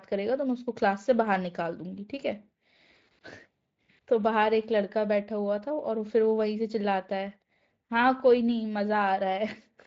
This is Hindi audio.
करेगा तो मैं उसको क्लास से बाहर निकाल दूंगी ठीक है तो बाहर एक लड़का बैठा हुआ था और फिर वो वहीं से चिल्लाता है हाँ कोई नहीं मजा आ रहा है